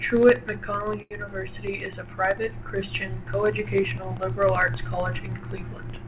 Truett McConnell University is a private, Christian, coeducational liberal arts college in Cleveland.